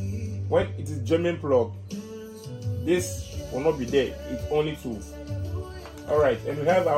When it is German plug, this will not be there. It's only two. All right, and we have our